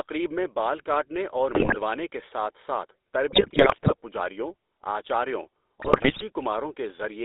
تقریب میں بال کاٹنے اور منڈوانے کے ساتھ ساتھ تربیت یافتہ پجاریوں، آچاریوں اور رشی کماروں کے ذریعہ